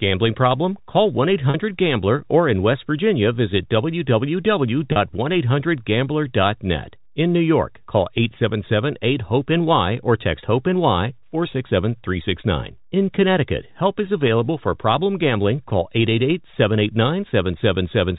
Gambling problem? Call 1 800 Gambler or in West Virginia, visit www.1800Gambler.net. In New York, call 877 8 HOPE NY or text HOPE NY 467 369. In Connecticut, help is available for problem gambling. Call 888 789 7777